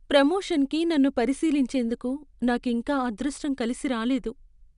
ప్రమోషన్కి నన్ను పరిశీలించేందుకు నాకింకా అదృష్టం కలిసి రాలేదు.